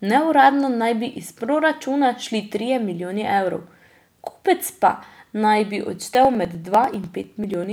Neuradno naj bi iz proračuna šli trije milijoni evrov, kupec pa naj bi odštel med dva in pet milijoni